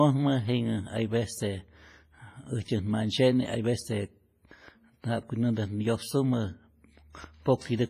tza'mojmä, jinhä hay vece äjtyät manhtzye'ni hay vece ja'ku nantä yosumä pokyätäkpa